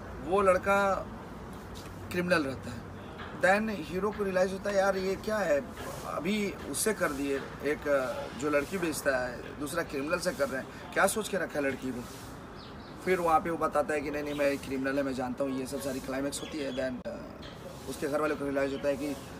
वो लड़का क्रिमिनल रहता है देन हीरो को रियलाइज़ होता है यार ये क्या है अभी उससे कर दिए एक जो लड़की बेचता है दूसरा क्रिमिनल से कर रहे हैं क्या सोच के रखा है लड़की को फिर वहाँ पे वो बताता है कि नहीं नहीं मैं क्रिमिनल है मैं जानता हूँ ये सब सारी क्लाइमैक्स होती है दैन uh, उसके घर वाले को रियलाइज़ होता है कि